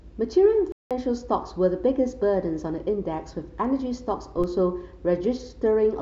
material and financial stocks were the biggest burdens on the index with energy stocks also registering a